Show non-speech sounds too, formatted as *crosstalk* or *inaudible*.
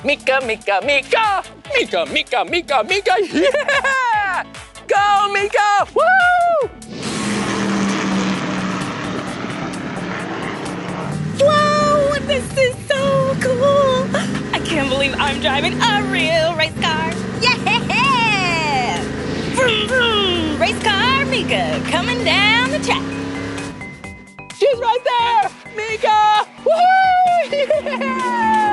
Meekah, Meekah, Meekah! Meekah, Meekah, Meekah, Meekah! Yeah! Go, Meekah! Woo! Whoa! This is so cool! I can't believe I'm driving a real race car! Yeah! *laughs* Vroom, vroom! Race car Meekah coming down the track! She's right there! Meekah! Woohoo! *laughs* Yeah!